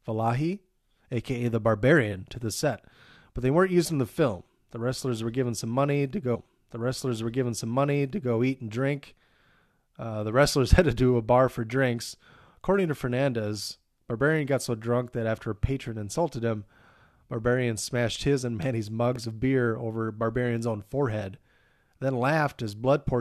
Valahi, aka the Barbarian, to the set, but they weren't used in the film. The wrestlers were given some money to go eat and drink. Uh, the wrestlers had to do a bar for drinks. According to Fernandez, Barbarian got so drunk that after a patron insulted him, Barbarian smashed his and Manny's mugs of beer over Barbarian's own forehead, then laughed as blood poured